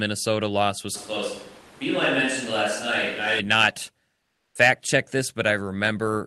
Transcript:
Minnesota loss was close. Beilein mentioned last night, and I did not fact check this, but I remember